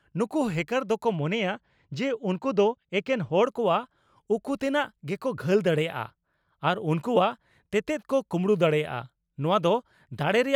ᱱᱩᱝᱠᱩ ᱦᱮᱠᱟᱨ ᱫᱚᱠᱚ ᱢᱚᱱᱮᱭᱟ ᱡᱮ ᱩᱝᱠᱩ ᱫᱚ ᱮᱠᱮᱱ ᱦᱚᱲ ᱠᱚᱣᱟᱜ ᱩᱠᱩᱛᱮᱱᱟᱜ ᱜᱮᱠᱚ ᱜᱷᱟᱹᱞ ᱫᱟᱲᱮᱭᱟᱜᱼᱟ ᱟᱨ ᱩᱝᱠᱩᱣᱟᱜ ᱛᱮᱛᱮᱫ ᱠᱚ ᱠᱩᱸᱵᱲᱩ ᱫᱟᱲᱮᱭᱟᱜᱼᱟ ᱾ ᱱᱚᱣᱟ ᱫᱚ ᱫᱟᱲᱮ